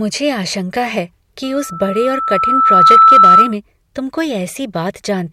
मुझे आशंका है कि उसे बड़े और कठिन प्रोजेक्ट के बारे में तुम कोई ऐसी बात जानते